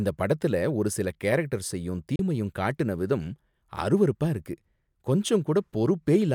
இந்த படத்துல ஒரு சில கேரக்டர்ஸையும் தீமையும் காட்டுன விதம் அருவருப்பா இருக்கு. கொஞ்சம் கூட பொறுப்பே